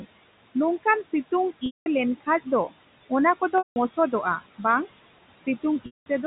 ᱱᱚᱝᱠᱟᱱ ᱥᱤᱛᱩᱝ ᱞᱮᱱᱠᱷᱟᱡ ᱫᱚ ᱚᱱᱟ ᱠᱚᱫᱚ ᱢᱚᱥᱚᱛᱚᱜᱼᱟ ᱵᱟᱝ᱾ ᱥᱤᱛᱩᱝ ᱤᱭᱟᱹᱛᱮᱫᱚ᱾